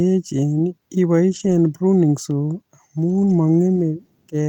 echeen iboisie pruning saw amu mong'emei